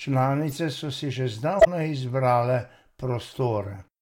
Članice so si že zdavnaj izbrale prostore.